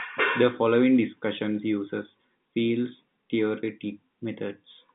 The following discussion uses field theoretic methods.